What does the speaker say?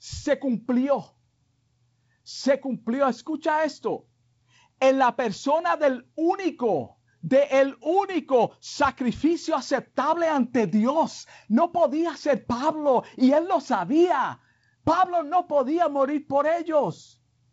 se cumplió. Se cumplió. Escucha esto. En la persona del único, del el único sacrificio aceptable ante Dios. No podía ser Pablo y él lo sabía. Pablo no podía morir por ellos.